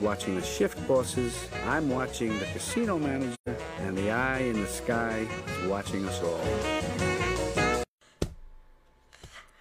watching the shift bosses. I'm watching the casino manager, and the eye in the sky is watching us all.